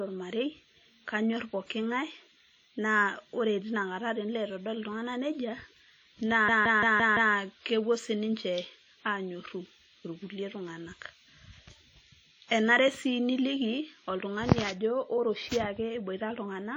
tormarei, kanyor pooking'ae, naa ore tinakata tenilo aitodol iltung'anak aiko nejia, naa kepuo sininche anyorru irkulie tung'anak. Enare si niliki, oltung'ani ajo ore oshiake eboita iltung'anak,